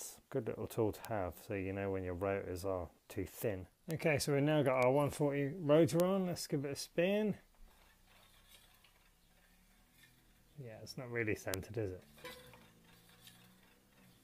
Good little tool to have so you know when your rotors are too thin. Okay, so we've now got our 140 rotor on. Let's give it a spin. Yeah, it's not really centered, is it?